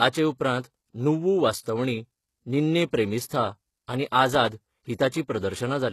ताचे उपरांत नुव्वु वास्तवणी, निन्ने प्रेमिस्थ, आनी आझाद हीं ताचीं प्रदर्शनां जालीं.